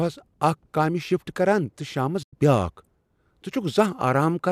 صبحس اکھ کامہِ شفٹ کران تہٕ شامس بیٛاکھ۔ ژٕ چھکھٕ زانٛہہ آرام